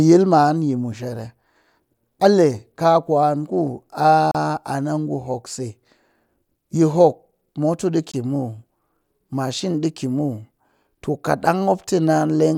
yil ma'an yi mushere ale ka kwan ku an ngu hok se, yi hok moto ɗi ki muw machine ɗii ki muw too kat ɗang mop naan leng